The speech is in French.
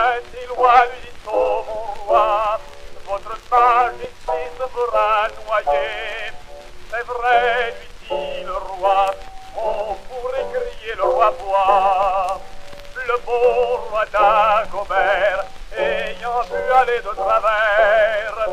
prince, le roi lui dit oh, mon roi, votre majesté se fera noyer. C'est vrai, lui dit le roi, on pourrait crier le roi bois. Le beau roi d'Agobert, ayant pu aller de travers,